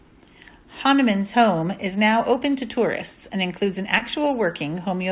Hahnemann's home is now open to tourists, and includes an actual working